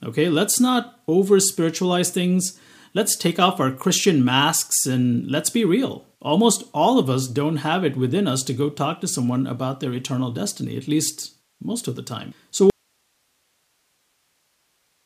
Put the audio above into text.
Okay, let's not over spiritualize things. Let's take off our Christian masks and let's be real. Almost all of us don't have it within us to go talk to someone about their eternal destiny, at least most of the time. So, such